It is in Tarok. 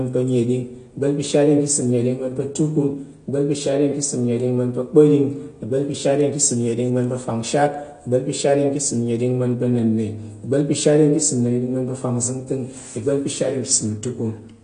pa̱ shatɗing ká̱ ìsəm nnəɗing aman pa̱ tukun, ìgba̱l pa̱ shatɗing ká̱ ìsəm nnəɗing ama̱n pa̱ kpa̱ɗing, ìgba̱l pa̱ shatɗing ká̱ ìsəm nnəɗing ama̱n pa̱ fangshat, ìgba̱l pa̱ shatɗing ká̱ ìsəm nnəɗing ama̱n pa̱ na̱nnìgba̱l pa̱ shatɗing ká̱ ìsəm nnəɗing ama̱n pa̱ fangzəngtəng, ìgba̱l pa̱ shatɗing ká̱ ìsəm tukun.